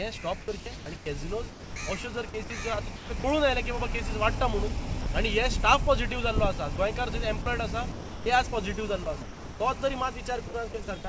हे स्टॉप करचे आणि कॅझिनोज अश्यो जर केसीस आता आतां तुमकां कळून आले की बाबा केसीस वाडटा म्हणून आणि हे स्टाफ पॉझिटिव्ह जाल्लो असा गोंयकार जे एम्प्लॉयड आसा ते आज पॉझिटिव्ह जाल्लो आसा तोच तरी मात विचार करून